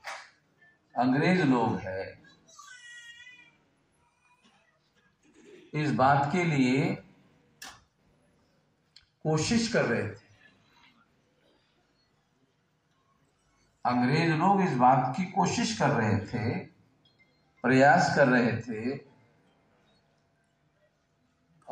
अंग्रेज लोग हैं इस बात के लिए कोशिश कर रहे थे अंग्रेज लोग इस बात की कोशिश कर रहे थे प्रयास कर रहे थे